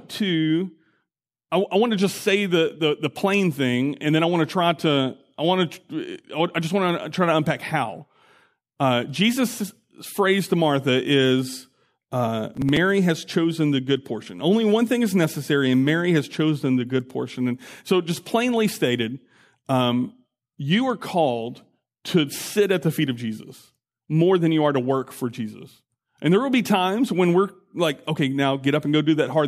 to, I, I, want to just say the, the, the plain thing. And then I want to try to, I want to, I just want to try to unpack how. Uh, Jesus' phrase to Martha is, uh, Mary has chosen the good portion. Only one thing is necessary, and Mary has chosen the good portion. And so, just plainly stated, um, you are called to sit at the feet of Jesus more than you are to work for Jesus. And there will be times when we're like, okay, now get up and go do that hard